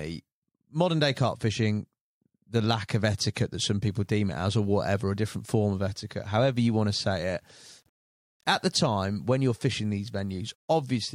me modern day carp fishing, the lack of etiquette that some people deem it as, or whatever, a different form of etiquette, however you want to say it. At the time when you're fishing these venues, obviously